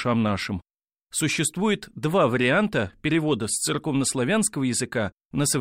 душам нашим». Существует два варианта перевода с церковнославянского языка на